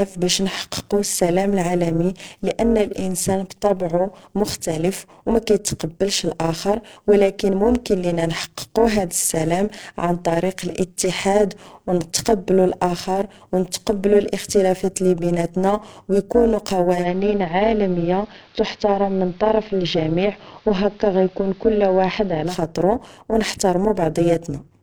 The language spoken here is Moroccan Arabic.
باش نحققو السلام العالمي لان الانسان بطبعو مختلف و مكيتقبلش الاخر و لكن ممكن لنا نحققوه هاد السلام عن طريق الاتحاد و نتقبلو الاخر و نتقبلو الاختلافات اللي بيناتنا وكون قوانين عالمية تحترم من طرف الجميع وهكا غيكون كل واحد على خاطرو و نحترمو بعضياتنا